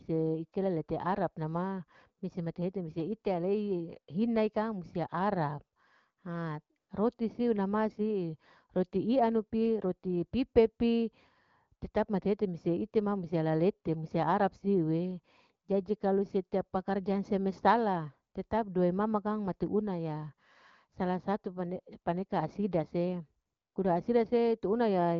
mese, itela ite arab na ma, mise mati hete mese alaihina musia arab, ha roti siu, roti iyanu pi, roti pipe pi, tetap mati hete mise ite ma muse ala lette arab siu'e, jadi kalu setiap pekerjaan seme sala tetap due mama kang punaya, sala satu paneka asida se, kasida se uda asida se punaya